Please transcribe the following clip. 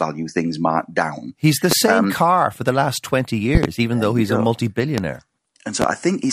value things marked down. He's the same um, car for the last 20 years, even though he's a multi billionaire. And so I think he's